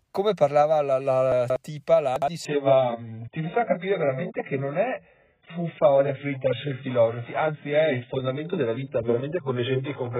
come parlava la, la tipa là, diceva, mm, ti faceva capire veramente che non è fuffa o aria fritta essere filosofi, anzi è il fondamento della vita, veramente con esempi concreti,